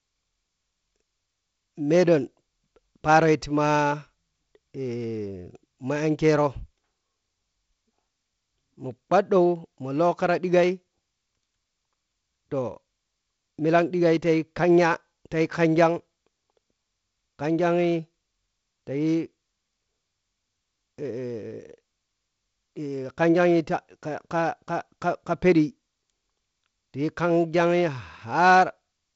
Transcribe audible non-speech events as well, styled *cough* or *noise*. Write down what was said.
meddon paroi tima *hesitation* ma ankero ma phaɗo mɔlɔkra ɗighai to milan ɗighai tayi khanya tai khanggagi khanggag tayi *hesitation* khanggag ta ka-ka-ka ka peɗitayi khangyag har.